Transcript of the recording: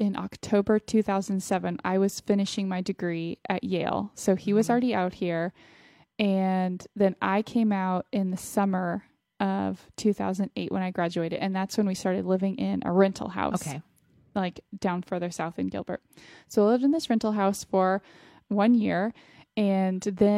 in October 2007. I was finishing my degree at Yale. So he was mm-hmm. already out here. And then I came out in the summer of 2008 when I graduated. And that's when we started living in a rental house. Okay. Like down further south in Gilbert. So I lived in this rental house for one year. And then